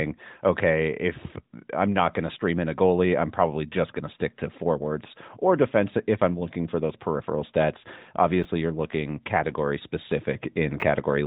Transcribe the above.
okay, if I'm not going to stream in a goalie, I'm probably just going to stick to forwards or defense if I'm looking for those peripheral stats. Obviously, you're looking category specific in category